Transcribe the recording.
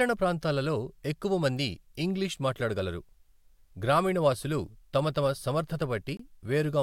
ప్రాంతాలలో ఎక్కువ మంది ఇంగ్లీషు మాట్లాడగలరు, గ్రామీణ వాసులు తమ తమ సమర్థతబట్టి వేరుగా